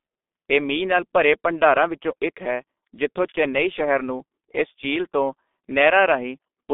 ਇਹ ਮੀਂਹ ਨਾਲ ਭਰੇ ਭੰਡਾਰਾਂ ਵਿੱਚੋਂ ਇੱਕ ਹੈ, ਜਿੱਥੋਂ ਚੇਨਈ ਸ਼ਹਿਰ ਨੂੰ ਇਸ ਝੀਲ ਤੋਂ ਨਹਿਰਾਂ ਰਾਹੀਂ